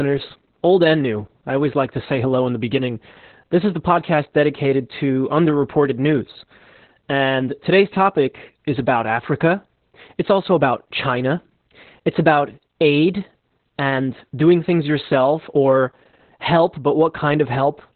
listeners, old and new. I always like to say hello in the beginning. This is the podcast dedicated to underreported news. And today's topic is about Africa. It's also about China. It's about aid and doing things yourself or help, but what kind of help?